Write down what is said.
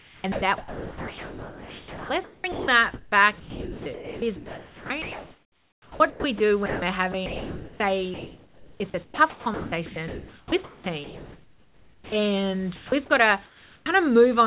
And that was a personal conversation. Now, let's bring that back into business, right? What do we do when we're having, say, it's a tough conversation with team and we've got to kind of move on